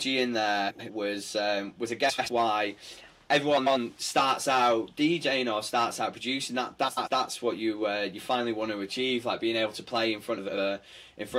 in there was um, was a guess why everyone starts out DJing or starts out producing. That that's that's what you uh, you finally want to achieve, like being able to play in front of a in front